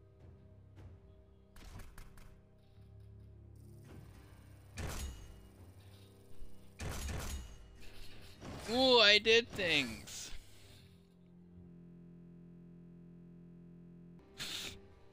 Ooh, I did things! this